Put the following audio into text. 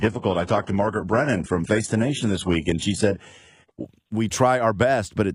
difficult. I talked to Margaret Brennan from Face the Nation this week, and she said, We try our best, but